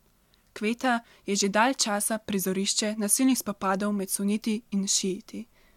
Kveta je že dalj časa prizorišče nasilnih spopadov med suniti in šiiti.